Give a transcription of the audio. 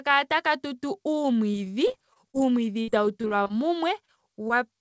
kala taka tutu uumwiidhi. uumwiidhi tau tulwa mumwe. wa-